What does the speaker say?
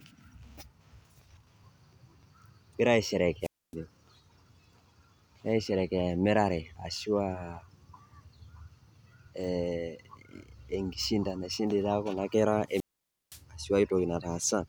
engirae aisherekea tene, aisherekea emirare ashu aaa enkishinda naishinda kuna kera ashu aitoki natasa